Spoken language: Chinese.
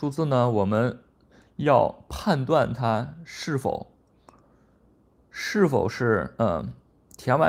字呢，我们要判断它是否。是否是嗯填完